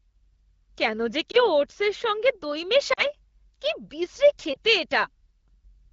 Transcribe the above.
কেন যে ওটস্‌এর সঙ্গে দই মেশায়? কি বিশ্রী খেতে এটা।